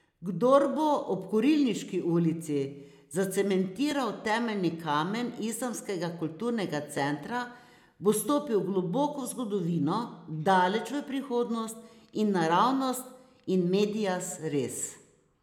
Kdor bo ob Kurilniški ulici zacementiral temeljni kamen islamskega kulturnega centra, bo stopil globoko v zgodovino, daleč v prihodnost in naravnost in medias res.